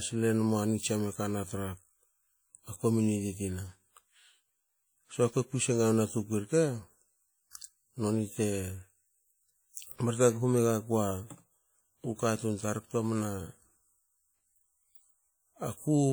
lasil enma ni tsiame kana tra komuniti tina,"so kue kui senga nona tukui rke nonte mar taguhu megakua katun tar ktomna aku